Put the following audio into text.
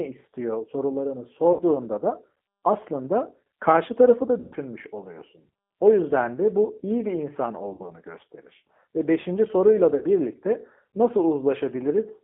istiyor sorularını sorduğunda da aslında karşı tarafı da düşünmüş oluyorsun. O yüzden de bu iyi bir insan olduğunu gösterir. Ve 5. soruyla da birlikte nasıl uzlaşabiliriz